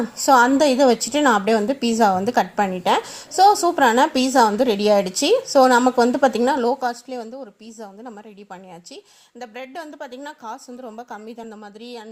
so அந்த இதை வச்சுட்டு நான் அப்படியே வந்து பீஸா வந்து கட் பண்ணிட்டேன் ஸோ சூப்பரான பீஸா வந்து ரெடி ஆகிடுச்சு ஸோ நமக்கு வந்து பார்த்திங்கன்னா லோ காஸ்ட்லேயே வந்து ஒரு பீஸா வந்து நம்ம ரெடி பண்ணியாச்சு இந்த ப்ரெட் வந்து பார்த்திங்கன்னா காசு வந்து ரொம்ப கம்மி தகுந்த மாதிரி அண்ட்